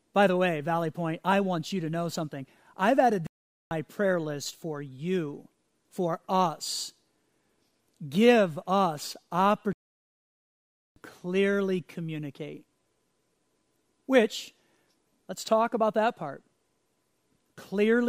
By the way, Valley Point, I want you to know something. I've added my prayer list for you, for us. Give us opportunities clearly communicate. Which, let's talk about that part. Clearly